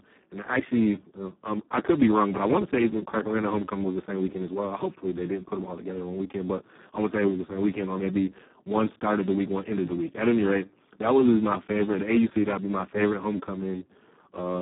and actually, uh, um, I could be wrong, but I want to say even Clark Atlanta homecoming was the same weekend as well. Hopefully, they didn't put them all together one weekend, but I want to say it was the same weekend, or maybe one started the week, one ended the week. At any rate, that was my favorite. The AUC that would be my favorite homecoming uh,